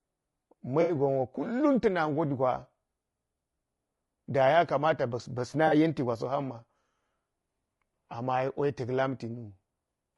Maligon wo kullum tana gotgwa daya kamata basna yenti gwaso panma, amma yekwai tak lamti nu.